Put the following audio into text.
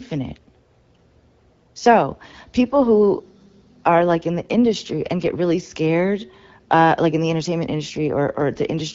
infinite. So, people who are like in the industry and get really scared, uh, like in the entertainment industry or, or the industries